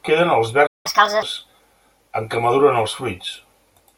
queden els verds calzes en què maduren els fruits.